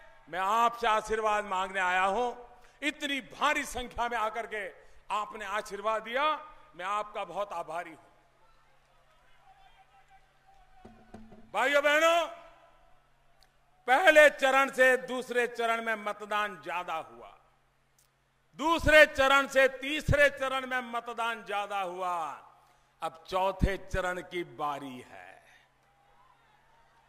मैं आपसे आशीर्वाद मांगने आया हूं इतनी भारी संख्या में आकर के आपने आशीर्वाद दिया मैं आपका बहुत आभारी हूं भाइयों बहनों पहले चरण से दूसरे चरण में मतदान ज्यादा हुआ दूसरे चरण से तीसरे चरण में मतदान ज्यादा हुआ अब चौथे चरण की बारी है